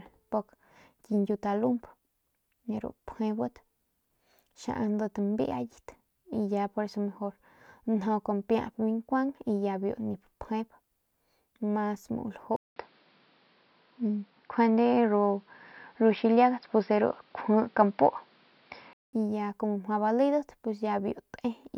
pik ki ñkiutalump de ru pjebat xiaunbat mbiayat y ya poreso mejor njau kampiayp biu nkuang y ya biu nip pjep mas muu lajut njuande ru xiliagat de ru kjui kampu y ya kumu mjau baledat y ya biu te y